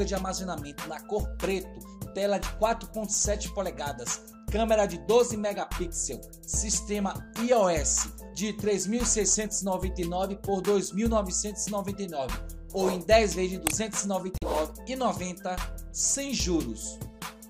de armazenamento na cor preto, tela de 4.7 polegadas, câmera de 12 megapixels, sistema iOS de 3.699 por 2.999 ou em 10 vezes de 299,90 sem juros.